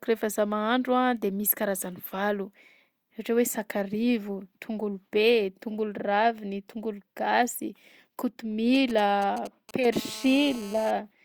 rehefa zaho mahandro a de misy karazany valo: ohatra hoe sakarivo, tongolo be, tongolo raviny, tontolo gasy kotomila a, persil a,